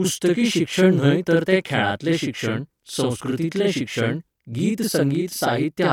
पुस्तकी शिक्षण न्हय तर तें खेळांतलें शिक्षण, संस्कृतीतलें शिक्षण, गीत संगीत साहित्य